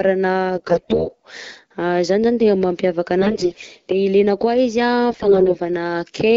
gâteaux, izany zany no tegna mampiavaka ananjy, de ilaina koa izy anh am'fagnanaovana